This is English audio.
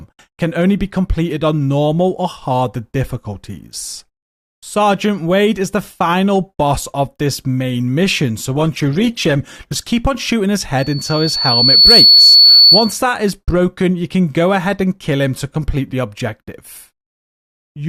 Can only be completed on normal or harder difficulties. Sergeant Wade is the final boss of this main mission, so once you reach him, just keep on shooting his head until his helmet breaks. Once that is broken, you can go ahead and kill him to complete the objective.